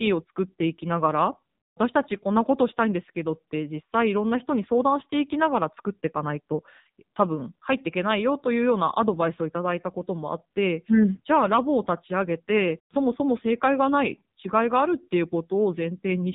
ティを作っていきながら、私たちこんなことしたいんですけどって実際いろんな人に相談していきながら作っていかないと多分入っていけないよというようなアドバイスをいただいたこともあって、うん、じゃあラボを立ち上げてそもそも正解がない違いがあるっていうことを前提に